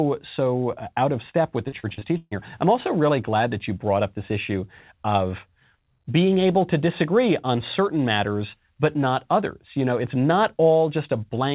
so uh, out of step with the church's teaching here. I'm also really glad that you brought up this issue of being able to disagree on certain matters but not others. You know, it's not all just a blanket